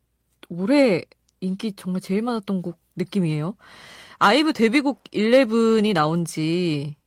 올해 인기 정말 제일 많았던 곡 느낌이에요. 아이브 데뷔곡 11이 나온 지